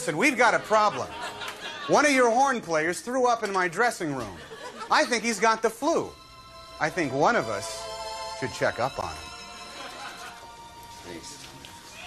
listen, we've got a problem. One of your horn players threw up in my dressing room. I think he's got the flu. I think one of us should check up on him.